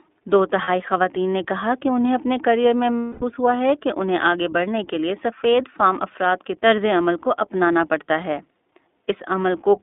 دو تہائی خواتین نے کہا کہ انہیں اپنے کریئر میں محسوس ہوا ہے کہ انہیں آگے بڑھنے کے لیے سفید فام افراد کے طرز عمل کو اپنانا پڑتا ہے اس عمل کو